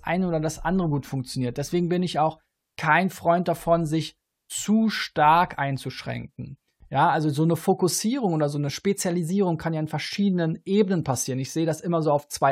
eine oder das andere gut funktioniert. Deswegen bin ich auch kein Freund davon, sich zu stark einzuschränken. Ja, also so eine Fokussierung oder so eine Spezialisierung kann ja in verschiedenen Ebenen passieren. Ich sehe das immer so auf zwei